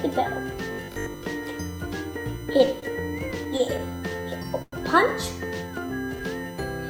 the bell. Hit, yeah, hit punch,